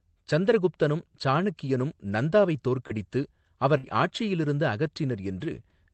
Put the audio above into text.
சந்திரகுப்தனும், சாணக்கியனும் நந்தாவை தோற்கடித்து, அவரை ஆட்சியிலிருந்து அகற்றினர் என்று